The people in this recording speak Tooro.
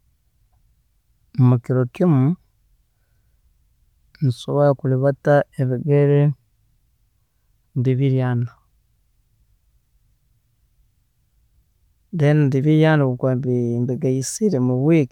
Mukiro kimu nsobola kurubata ebigere bibiri ana, then bibiri ana obunkuba mbigaisire mu week,